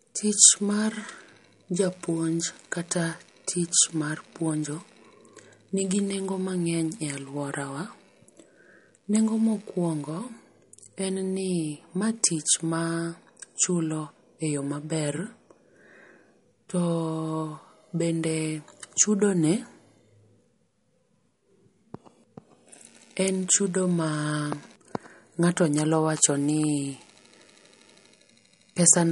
Tich mar japuonj kata tich mar puonjo, nigi nengo mang'eny e alworawa. Nengo mokwongo, en ni ma tich machulo e yo maber. To bende chudo ne en chudo ma ng'ato nyalo wacho ni pesa